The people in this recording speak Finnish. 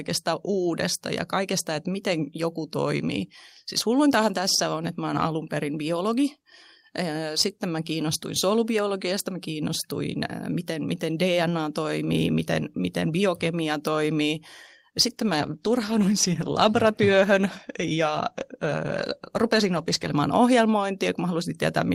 kaikesta uudesta ja kaikesta, että miten joku toimii. Siis hulluintahan tässä on, että mä oon alun perin biologi. Sitten mä kiinnostuin solubiologiasta, mä kiinnostuin, miten, miten DNA toimii, miten, miten biokemia toimii. Sitten mä turhauduin siihen labratyöhön ja ö, rupesin opiskelemaan ohjelmointia, kun mä halusin tietää,